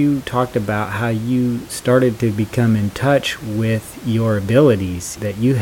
talked about how you started to become in touch with your abilities, that you